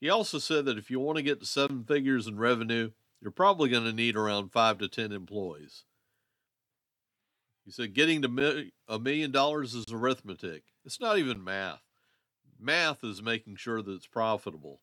He also said that if you want to get to seven figures in revenue, you're probably going to need around five to 10 employees. He said, getting to a million dollars is arithmetic. It's not even math math is making sure that it's profitable.